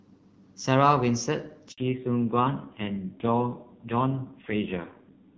Sarah Winstedt Chee Soon and John John Fraser